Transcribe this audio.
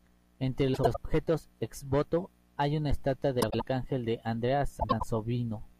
Entre los objetos "ex voto" hay una estatua del Arcángel de Andrea Sansovino.